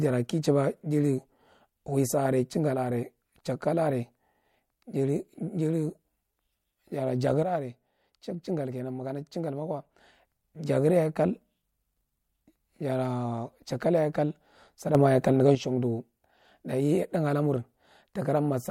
jara kichiba jiri huisa are, chinga are, chingal kena makama chingal nna ko jagar yekal dara chikal lan ye kal saadaman yekal negodi shan dugu, daye ya thin a lawuw ha kara ma